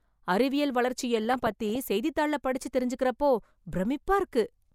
அறிவியல் வளர்ச்சியெல்லாம் பத்தி செய்தித்தாள்ள படிச்சு தெரிஞ்சிக்கறப்போ, பிரமிப்பா இருக்கு...